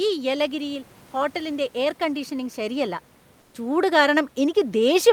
ഈ യെലഗിരിയിൽ ഹോട്ടലിന്‍റെ എയർ കണ്ടീഷനിംഗ് ശരിയല്ലാ. ചൂട് കാരണം എനിക്ക് ദേഷ്യം വരുന്നു.